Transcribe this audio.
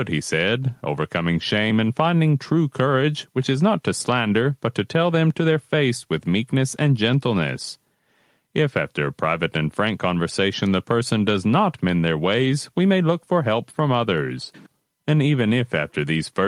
he said, overcoming shame and finding true courage, which is not to slander, but to tell them to their face with meekness and gentleness. If after a private and frank conversation the person does not mend their ways, we may look for help from others. And even if after these first